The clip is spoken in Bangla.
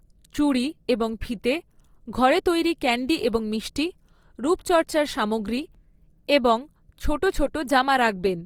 চুড়ি এবং ফিতে, ঘরে তৈরি ক্যাণ্ডি এবং মিষ্টি, রূপচর্চার সামগ্রী এবং ছোট ছোট জামা রাখবেন।